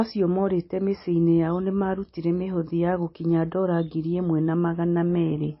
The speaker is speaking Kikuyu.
acio morĩte mĩciĩ yaonĩ nĩ maarutire mĩhothi na gũkinya dola ngiri ĩmwe na magana meerĩ.